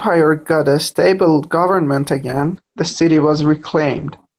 empire got a stable government again, the city was reclaimed.